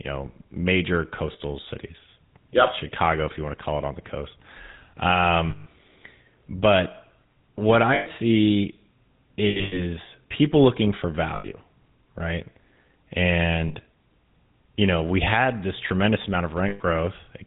you know, major coastal cities. Yep. Chicago, if you want to call it on the coast. Um, but what I see is people looking for value, right? And you know, we had this tremendous amount of rent growth.